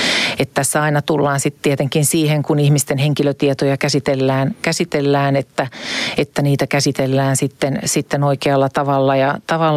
että tässä aina tullaan sitten tietenkin siihen, kun ihmisten henkilötietoja käsitellään, käsitellään että, että niitä käsitellään sitten, sitten oikealla tavalla ja, tavalla